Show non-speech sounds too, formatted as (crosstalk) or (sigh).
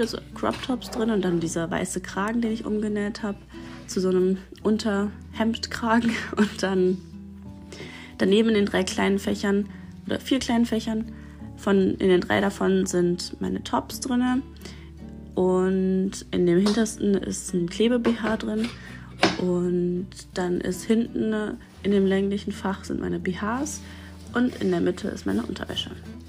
Crop-Tops drin und dann dieser weiße Kragen, den ich umgenäht habe, zu so einem Unterhemdkragen. (laughs) Und dann daneben in den drei kleinen Fächern oder vier kleinen Fächern von, in den drei davon sind meine Tops drin. Und in dem hintersten ist ein Klebe-BH drin. Und dann ist hinten in dem länglichen Fach sind meine BHs. Und in der Mitte ist meine Unterwäsche.